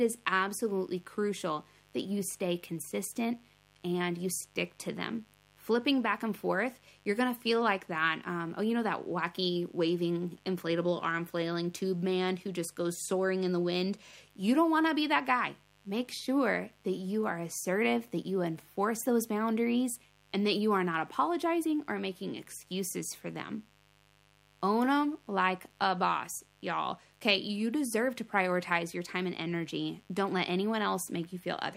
is absolutely crucial that you stay consistent and you stick to them. Flipping back and forth, you're gonna feel like that. Um, oh, you know, that wacky, waving, inflatable, arm flailing tube man who just goes soaring in the wind. You don't wanna be that guy. Make sure that you are assertive, that you enforce those boundaries, and that you are not apologizing or making excuses for them. Own them like a boss, y'all. Okay, you deserve to prioritize your time and energy. Don't let anyone else make you feel